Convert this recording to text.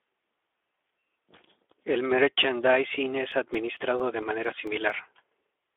El merchandising es administrado de manera similar.